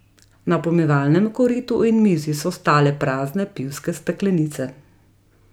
Na pomivalnem koritu in mizi so stale prazne pivske steklenice.